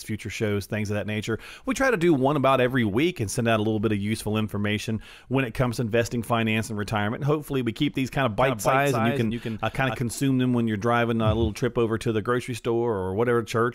future shows, things of that nature. We try to do one about every week and send out a little bit of useful information when it comes to investing, finance, and retirement. And hopefully, we keep these kind of bite sized and you can uh, kind of consume them when you're driving a little trip over to the grocery store or whatever church